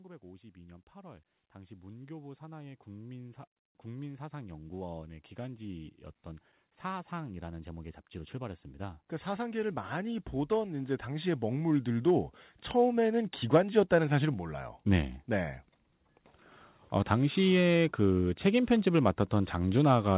1952년 8월 당시 문교부 산하의 국민사 국민사상연구원의 기간지였던 사상이라는 제목의 잡지로 출발했습니다. 그 사상계를 많이 보던 이제 당시의 먹물들도 처음에는 기관지였다는 사실은 몰라요. 네. 네. 어, 당시에 그 책임 편집을 맡았던 장준하가